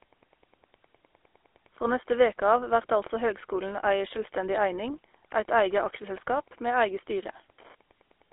Frå neste veke av vert altså høgskulen ei sjølvstendig eining, eit eige aksjeselskap med eige styre.